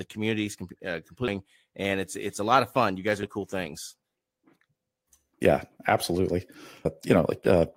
the community is com- uh, completely growing, and it's it's a lot of fun. You guys are really cool things. Yeah, absolutely. uh, you know, like uh,